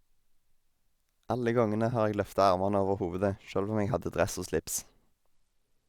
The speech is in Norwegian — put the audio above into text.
Alle gongene har eg løfta armane over hovudet, sjølv om eg hadde dress og slips.